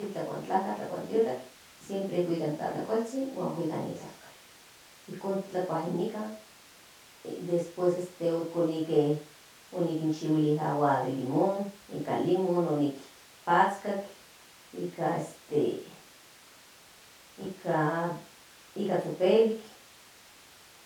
tikua tlajka tlakua tiokatl siempre kuika in tlatlakualzhin huan kuika ni tlashkal ijkon titlakua ijnikan después ojkonijke onikinchihuili agua de limon nikan limon onizpacskal nika atk nika zhopelik.